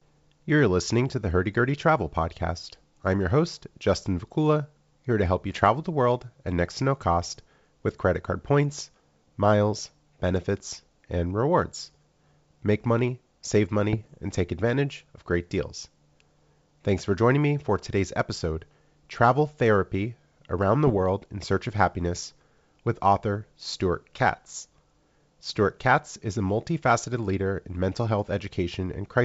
You're listening to the Hurdy Gurdy Travel Podcast. I'm your host, Justin Vacula, here to help you travel the world at next to no cost with credit card points, miles, benefits, and rewards. Make money, save money, and take advantage of great deals. Thanks for joining me for today's episode Travel Therapy Around the World in Search of Happiness with author Stuart Katz. Stuart Katz is a multifaceted leader in mental health education and